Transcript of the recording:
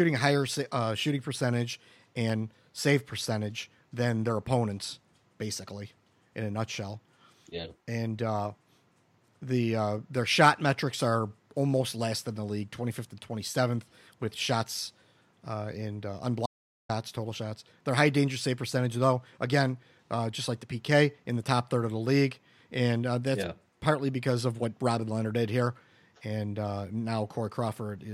shooting higher uh, shooting percentage and save percentage than their opponents, basically, in a nutshell. Yeah, and uh, the uh, their shot metrics are almost less than the league, 25th and 27th, with shots uh, and uh, unblocked shots, total shots. Their high danger save percentage, though, again uh, just like the PK, in the top third of the league. And uh, that's yeah. partly because of what Robin Lehner did here. And uh, now Corey Crawford